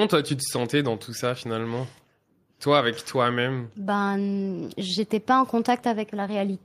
toi, tu te sentais dans tout ça finalement toi, avec toi-même Ben, j'étais pas en contact avec la réalité